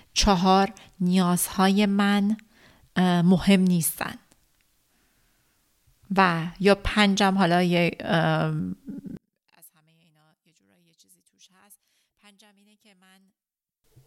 چهار نیازهای من مهم نیستن و یا پنجم حالا یه از همه اینا یه جورایی یه چیزی توش هست پنجم اینه که من